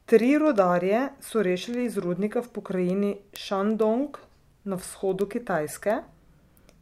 Tri rudarje so rešili iz rudnika v pokrajini Šandong na vzhodu Kitajske,